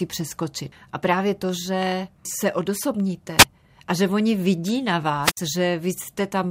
přeskočit. A právě to, že se odosobníte, a že oni vidí na vás, že vy jste tam